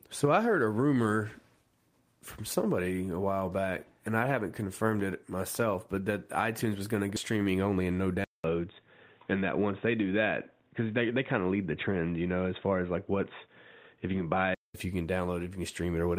So I heard a rumor from somebody a while back, and I haven't confirmed it myself, but that iTunes was going to go streaming only and no downloads, and that once they do that, because they they kind of lead the trend, you know, as far as like what's if you can buy it, if you can download it, if you can stream it, or